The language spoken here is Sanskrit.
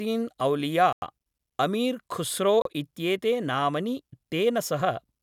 औलिया, अमीर्‌ खुस्रो इत्येते नामनी तेन सह